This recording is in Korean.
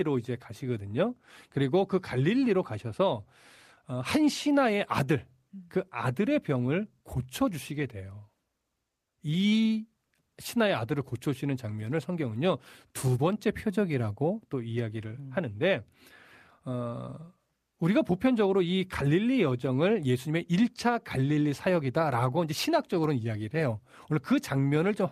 이제 가시거든요. 그리고 그 갈릴리로 가셔서 어, 한 신하의 아들, 그 아들의 병을 고쳐주시게 돼요. 이 신하의 아들을 고쳐주시는 장면을 성경은요, 두 번째 표적이라고 또 이야기를 음. 하는데, 어, 우리가 보편적으로 이 갈릴리 여정을 예수님의 1차 갈릴리 사역이다라고 이제 신학적으로는 이야기를 해요. 오늘 그 장면을 좀